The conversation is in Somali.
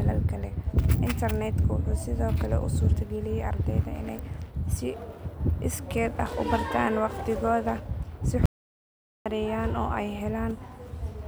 melaal Kaale Internet ku wxuu sido kale uu surto galiyaay ardaydu iney sii iskood ah uu bartaan waqtiigoda si mareyaan oo aay helaan